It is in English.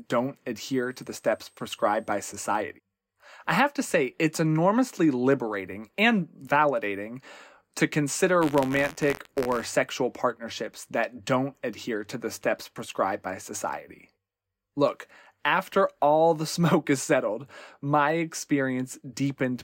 don't adhere to the steps prescribed by society. I have to say, it's enormously liberating and validating to consider romantic or sexual partnerships that don't adhere to the steps prescribed by society. Look, after all the smoke is settled, my experience deepened